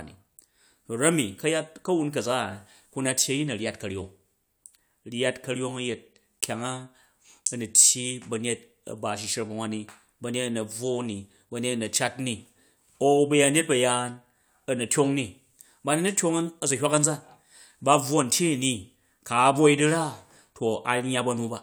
ni, not a̱mi ka̱yat ka̱wun ka̱za ku na tyi a̱yin a nyat ka̱yong, ryat ka̱yong a̱yet kyang a a̱ nu tgi ba̱myet a̱ba shishrek ba̱mwan ni, ba̱myet a̱ na̱ buwo ni, ba̱myet a̱na̱ cat ni aa ba̱yanyet ba̱yaan a na̱ tyong ni, ba nu na̱ tyong a̱zuhwak a̱nzan, ba buwo a̱ntye a̱ni ku a̱ buwoi dinaa to an yya ba nu ba